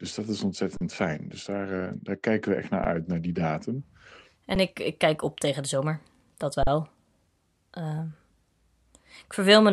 dus dat is ontzettend fijn. Dus daar, eh, daar kijken we echt naar uit, naar die datum. En ik, ik kijk op tegen de zomer. Dat wel. Ehm, ik verveel me